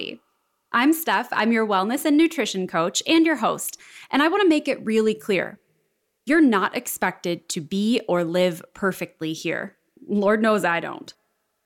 I'm Steph, I'm your wellness and nutrition coach and your host, and I want to make it really clear. You're not expected to be or live perfectly here. Lord knows I don't.